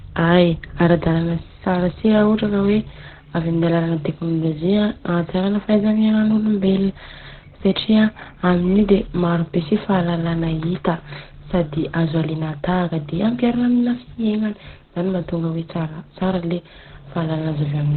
Ai ara-dalàna siii tsara si ra ohatra ka hoe avy amin'ny alalan'ny teknôlojia agnatsarana faheza- miegnan'olombelona satria amin'io de maro be si fahalalana hita sady azo alena tahaka de ampiharina amina fiegnana, zany mantonga hoe tsara tsara le fahalalana azo avy amin'ny